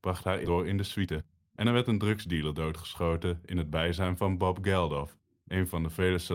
bracht haar door in de suite. En er werd een drugsdealer doodgeschoten in het bijzijn van Bob Geldof, een van de vele